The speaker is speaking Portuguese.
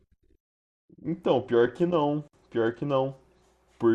então, pior que não. Pior que não.